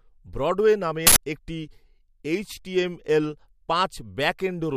Broadway" নামে এর একটি এইচটিএমএল পাঁচ ব্যাকএন্ডও